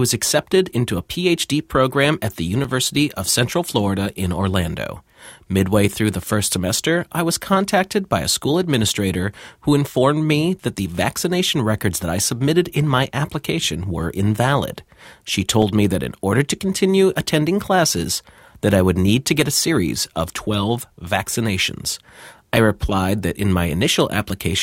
was accepted into a PhD program at the University of Central Florida in Orlando. Midway through the first semester, I was contacted by a school administrator who informed me that the vaccination records that I submitted in my application were invalid. She told me that in order to continue attending classes, that I would need to get a series of 12 vaccinations. I replied that in my initial application,